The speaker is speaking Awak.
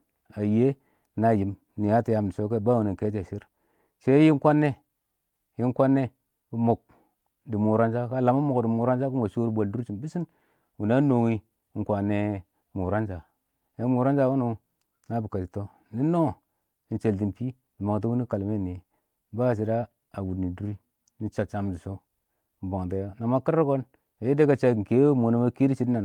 a yɪyɛ nɪ yatɔ yam dɪ shɔ kɛ, ba wunəng kɛshɛ shɪrr shɛ yɪl kwannɛ, yil kwannɛ ɪng mʊk dɪ mʊran sha, dʊr shɪ bɪshɪn wʊnɪ a no wɪ, ɪng kwaan nɛ mʊran sha, ka lam mɪ mʊk dɪ mʊran sha kɔ, mʊran sha wʊnʊ na bɪ na bɪ kɛchɪtɔ, nɪ nɔ nɪ shɛltɪn fii, ba shɪdɔ a wʊnnɪ dʊr rɪ, nɪ chab sham dɪ shɔ, na ma kɪr kɔn yadda ka shakɪn ɪng kɛ wɪ, na ma kɛ dʊ shɪdɔn da na